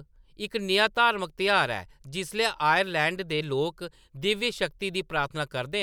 इक नेहा धार्मक तेहार ऐ जिसलै आइलैंड दे लोक दिव्य शक्ति दी प्रार्थना करदे